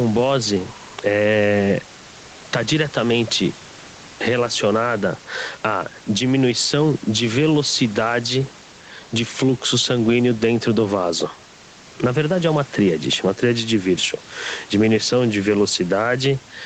trombose está é, tá diretamente relacionada à diminuição de velocidade de fluxo sanguíneo dentro do vaso. Na verdade, é uma tríade, uma tríade de Virchow. Diminuição de velocidade,